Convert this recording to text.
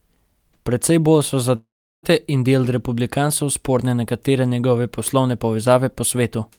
Precej bolj so za in del republikancev sporne nekatere njegove poslovne povezave po svetu.